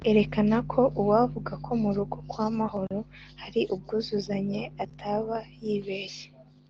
erekana ko uwavuga ko mu rugo kwa mahoro hari ubwuzuzanye ataba yibeshye.